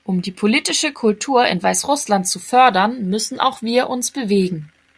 Um die politische Kultur in Weißrussland zu fördern, müssen auch wir uns bewegen.